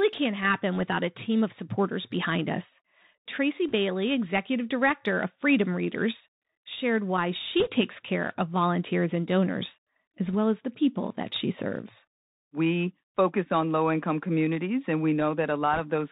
can't happen without a team of supporters behind us. Tracy Bailey, Executive Director of Freedom Readers, shared why she takes care of volunteers and donors, as well as the people that she serves. We focus on low income communities. And we know that a lot of those